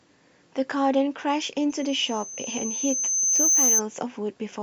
the car then crashed into the shop and hit two panels of wood before